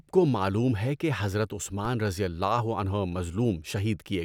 کو معلوم ہے کہ حضرت عثمان رضی اللہ عنہ مظلوم، شہید کیے